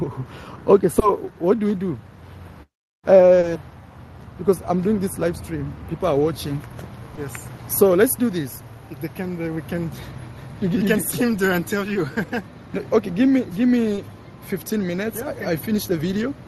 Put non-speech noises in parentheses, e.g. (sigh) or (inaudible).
okay, so what do we do? Uh, because I'm doing this live stream, people are watching. Yes. So let's do this. If They can, uh, we can, (laughs) you, you, you can stream tell (laughs) you. okay, give me, give me 15 minutes. Yeah, okay. I, I finish the video.